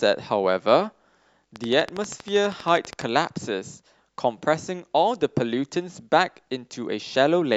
however the atmosphere height collapses compressing all the pollutants back into a shallow